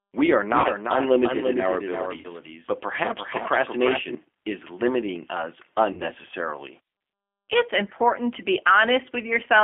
We are not unlimited in our abilities, but perhaps procrastination is limiting us unnecessarily. It's important to be honest with yourself